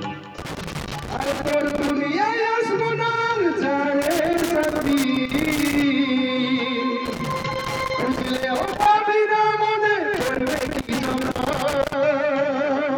আমার